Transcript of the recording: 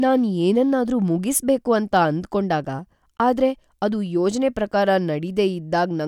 ನಾನ್ ಏನನ್ನಾದರೂ ಮುಗಿಸ್ಬೇಕು ಅಂತ ಆಂದಕೊಂಡಾಗ ಆದ್ರೆ ಅದು ಯೋಜನೆ ಪ್ರಕಾರ ನಡಿದೆ ಇದ್ದಾಗ್